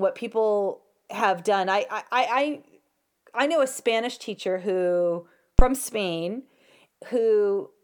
what people have done. I I I I know a Spanish teacher who from Spain who